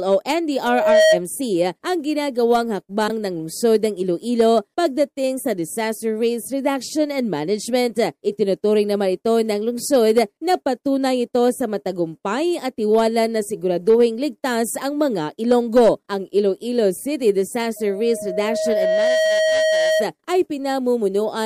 o NDRRMC ang ginagawang hakbang ng lungsod ng Iloilo pagdating sa disaster risk reduction and management. Itinuturing naman ito ng lungsod na patunay ito sa matagumpay at tiwala na siguraduhing ligtas ang mga Ilonggo. Ang Iloilo City Disaster Risk Reduction and Management Office ay pinamumunuan